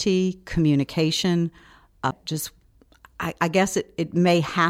communication, uh, that just, I, I, guess it, it may happen,